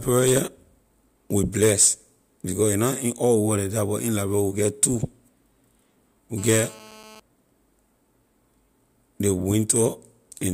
liberia here we bless because a na in all over leh dah but in liberia we get two we get ley winter and